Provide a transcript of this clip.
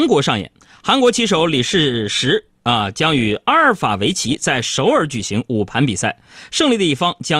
国上演。韩国棋手李世石啊，将与阿尔法围棋在首尔举行五盘比赛，胜利的一方将